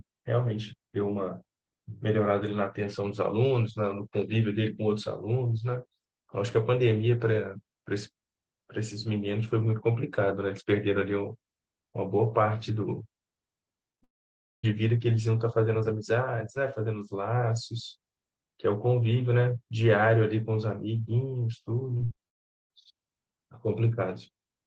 realmente deu uma melhorada ali na atenção dos alunos, na, no convívio dele com outros alunos, né? Eu acho que a pandemia para para esses meninos foi muito complicado, né? Eles perderam ali um- uma boa parte do, do de vida que eles iam estar fazendo as amizades, né? Fazendo os laços que é o convívio, né? Diário ali com os amiguinhos, tudo. É complicado.